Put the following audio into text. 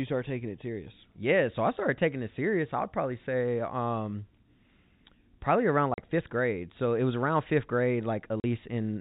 you start taking it serious yeah so i started taking it serious i'd probably say um probably around like fifth grade. So it was around fifth grade, like at least in